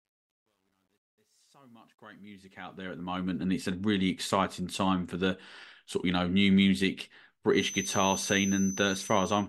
Project as well. You know, there's there's so much great music out there at the moment, and it's a really exciting time for the sort of you know new music British guitar scene. And uh, as far as I'm